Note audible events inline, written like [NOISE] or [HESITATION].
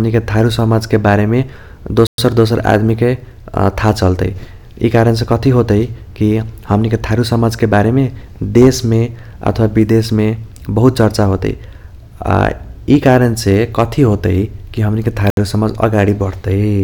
हमनीके थारु समाजके बारेमे दोसर दोसर आदमिके [HESITATION] थाह चलतै। इ कारणसे कथी होतइ कि हमनीके थारु समाजके बरेमे देशमे अथवा बिदेशमे बहुत चर्चा होतै आ इ कारण से कथी होतै कि हमनीके थारु समाज अगाडि बढतै।